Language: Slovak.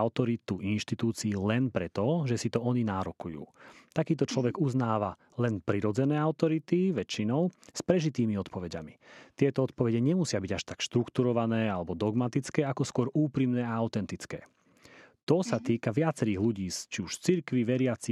autoritu inštitúcií len preto, že si to oni nárokujú. Takýto človek uznáva len prirodzené autority, väčšinou, s prežitými odpovediami. Tieto odpovede nemusia byť až tak štrukturované alebo dogmatické, ako skôr úprimné a autentické. To sa mhm. týka viacerých ľudí, či už z cirkvi, veriacich,